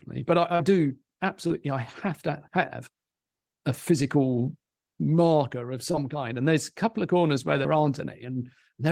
definitely. But I, I do absolutely, I have to have a physical marker of some kind. And there's a couple of corners where there aren't any, and they're